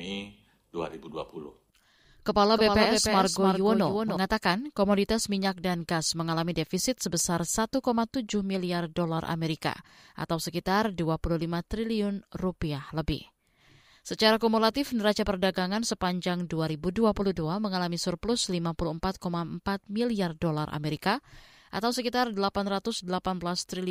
Mei 2020. Kepala BPS Margo Yuwono mengatakan komoditas minyak dan gas mengalami defisit sebesar 1,7 miliar dolar Amerika atau sekitar 25 triliun rupiah lebih. Secara kumulatif, neraca perdagangan sepanjang 2022 mengalami surplus 54,4 miliar dolar Amerika atau sekitar 818 triliun